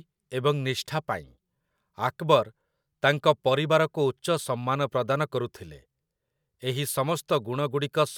ଏବଂ ନିଷ୍ଠା ପାଇଁ ଆକବର ତାଙ୍କ ପରିବାରକୁ ଉଚ୍ଚ ସମ୍ମାନ ପ୍ରଦାନ କରୁଥିଲେ। ଏହି ସମସ୍ତ ଗୁଣଗୁଡ଼ିକ